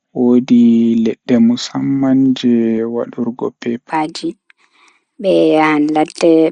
kadi eɓe njaati e ndiyam ngol, teeŋol ko "slurry." Nde "slurry" ngol naftiraa e sappoore, ndiyam ngol njaltinaa, ngol no jogii baafal ngal ɗiɗi. Eɓe tokkaay e ngol e